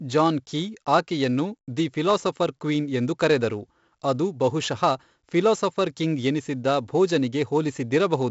John Keay, ಆಕೆಯನ್ನು 'the philosopher queen' ಎಂದು ಕರೆದರು, ಅದು ಬಹುಶಃ 'ಫಿಲಾಸಫರ್ ಕಿಂಗ್' ಎನಿಸಿದ್ದ ಭೋಜನಿಗೆ ಹೋಲಿಸಿದ್ದಿರಬಹುದು.